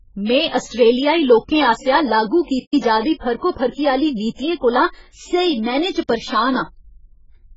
में आस्ट्रेलियाई लोकें आसेआ लागू कीती जा दी फर्कोफर्की आह्‌ली नीतियें कोला स्हेई मैह्नें च परेशान आं।